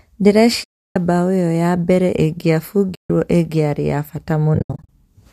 "Ndireciria mbaũ ĩyo ya mbere ĩngĩabungirwo ĩngĩari ya bata mũno.